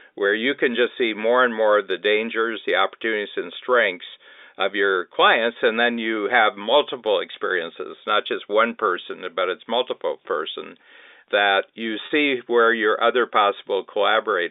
where you can just see more and more of the dangers, the opportunities, and strengths of your clients and then you have multiple experiences not just one person but it's multiple person that you see where your other possible collaborators